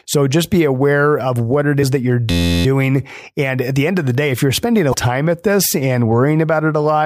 So just be aware of what it is that you're doing. And at the end of the day, if you're spending a time at this and worrying about it a lot,